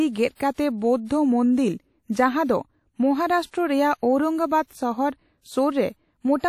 ᱜᱮᱫ ᱠᱟᱛᱮ ᱵᱳᱫᱽᱫᱷᱚ ᱢᱚᱱᱫᱤᱞ ᱡᱟᱦᱟᱸ ᱫᱚ ᱢᱚᱦᱟ ᱨᱟᱥᱴᱨᱚ ᱨᱮᱭᱟᱜ ᱳᱣᱨᱚᱝᱜᱟᱵᱟᱫᱽ ᱥᱟᱦᱟᱨ ᱥᱳᱨ ᱨᱮ